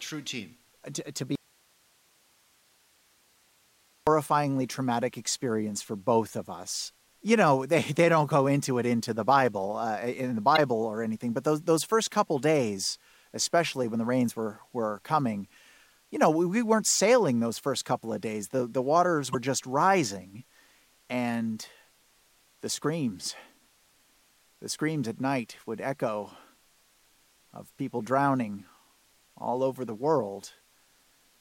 true team. Uh, to, to be horrifyingly traumatic experience for both of us you know they, they don't go into it into the bible uh, in the bible or anything but those those first couple days especially when the rains were were coming you know we, we weren't sailing those first couple of days the the waters were just rising and the screams the screams at night would echo of people drowning all over the world